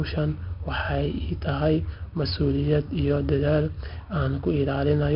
hawshan waxay ii tahay masuuliyad iyo dadaal aan ku ilaalinayo